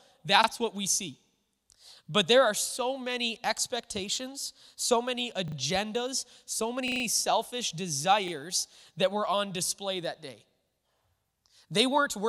that's what we see. But there are so many expectations, so many agendas, so many selfish desires that were on display that day. They weren't